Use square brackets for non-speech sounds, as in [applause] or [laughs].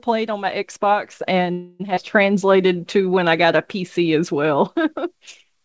played on my Xbox and has translated to when I got a PC as well. [laughs]